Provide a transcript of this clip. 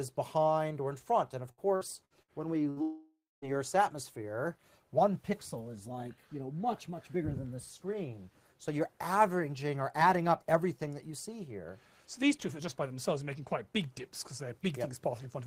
behind or in front. And of course, when we look Earth's atmosphere, one pixel is like, you know, much, much bigger than the screen. So you're averaging or adding up everything that you see here. So these two, just by themselves, are making quite big dips because they're big yep. things passing in front of